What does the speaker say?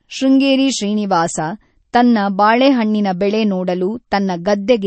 ಶೃಂಗೇರಿ ಶ್ರೀನಿವಾಸ ತನ್ನ ಬಾಳೆಹಣ್ಣಿನ ಬೆಳೆ ನೋಡಲು ತನ್ನ ಗದ್ದೆಗೆ